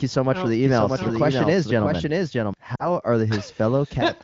you so much for oh. the email. So the question is, gentlemen, how are his fellow Cat